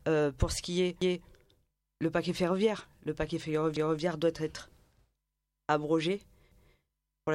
pour ce qui est le paquet ferroviaire, le paquet ferroviaire doit être abrogé pour la